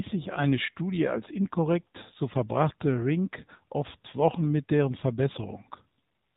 sich eine Studie als inkorrekt, so verbrachte Rinck oft Wochen mit deren Verbesserung.